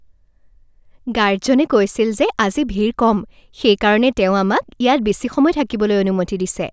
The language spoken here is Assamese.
গাৰ্ডজনে কৈছিল যে আজি ভিৰ কম। সেইকাৰণে তেওঁ আমাক ইয়াত বেছি সময় থাকিবলৈ অনুমতি দিছে।